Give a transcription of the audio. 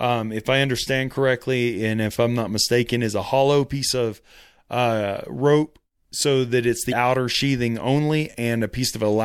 um, if I understand correctly, and if I'm not mistaken, is a hollow piece of uh, rope so that it's the outer sheathing only and a piece of